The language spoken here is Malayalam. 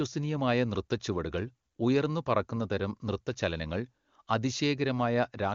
അവിശ്വസനീയമായ നൃത്തച്ചുവടുകൾ, ഉയർന്നുപറക്കുന്നതരം നൃത്തചലനങ്ങൾ, അതിശയകരമായ